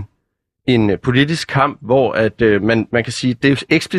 en øh, politisk kamp, hvor at øh, man, man kan sige, det eksplicite